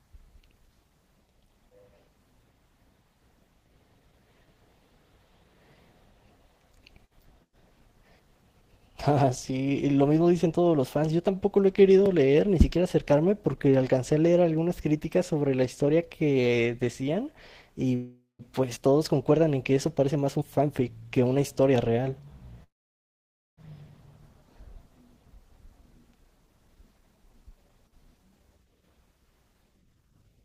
Ah, sí, y lo mismo dicen todos los fans. Yo tampoco lo he querido leer, ni siquiera acercarme, porque alcancé a leer algunas críticas sobre la historia que decían, y pues todos concuerdan en que eso parece más un fanfic que una historia real.